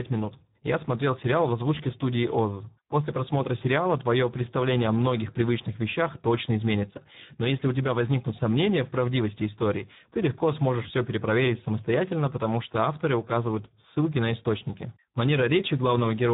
минут. Я смотрел сериал в озвучке студии Оз. После просмотра сериала твое представление о многих привычных вещах точно изменится. Но если у тебя возникнут сомнения в правдивости истории, ты легко сможешь все перепроверить самостоятельно, потому что авторы указывают ссылки на источники. Манера речи главного